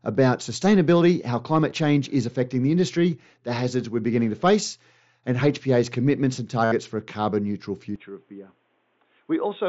about sustainability, how climate change is affecting the industry, the hazards we're beginning to face, and HPA's commitments and targets for a carbon neutral future of beer. We also